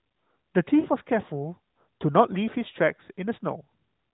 the thief was careful to not leave his tracks in the snow